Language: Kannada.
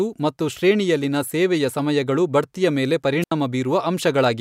ಮತ್ತು ಶ್ರೇಣಿಯಲ್ಲಿನ ಸೇವೆಯ ಸಮಯಗಳು ಬಡ್ತಿಯ ಮೇಲೆ ಪರಿಣಾಮ ಬೀರುವ ಅಂಶಗಳಾಗಿವೆ.